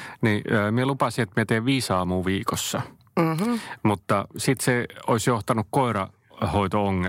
Niin äh, minä lupasin, että minä teen viisi aamua viikossa. Mm-hmm. Mutta sitten se olisi johtanut koirahoito-ongelmiin.